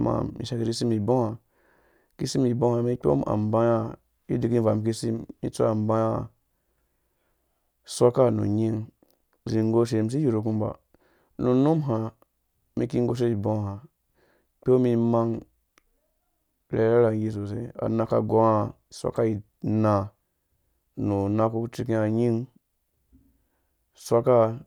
imaam isaike izi isim ibu ha iki sim ibu ha iba ikpom ambai iyi iikiva iki sim itsu ambaia usɔkka nu nying izi igoshe isi iyirukum uba, nu unum ha umum iki goshe ibɔ ha ikpom imang irherhe rangge sosai anakka gɔnga isɔkka inaa na unak kucika nying, sɔkka